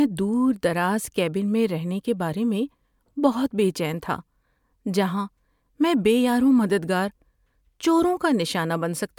دور دراز کیبن میں رہنے کے بارے میں بہت بے چین تھا جہاں میں بے یار و مددگار چوروں کا نشانہ بن سکتا